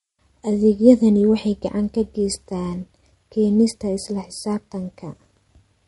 Adeegyadani waxay gacan ka geystaan ??keenista isla xisaabtanka.